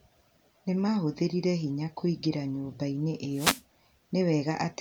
Nĩmahũthĩrire hinya kuingira nyũmba-inĩ iyo, nĩ wega atĩ